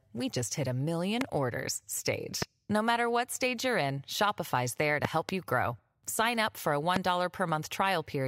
we just hit a million orders stage. No matter what stage you're in, Shopify's there to help you grow. Sign up for a $1 per month trial period